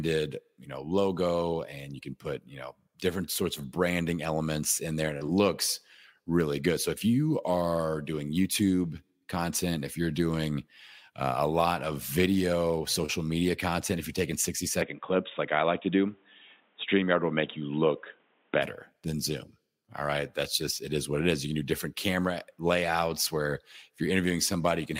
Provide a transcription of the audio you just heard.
branded, you know, logo and you can put, you know, different sorts of branding elements in there and it looks really good. So if you are doing YouTube content, if you're doing uh, a lot of video, social media content, if you're taking 60 second clips like I like to do, StreamYard will make you look better than Zoom. All right. That's just, it is what it is. You can do different camera layouts where if you're interviewing somebody, you can